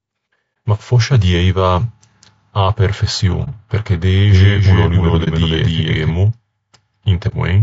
Mah, fòscia dieiva a-a perfeçion, perché dexe o l'é o numero de die che gh'emmo inte moen,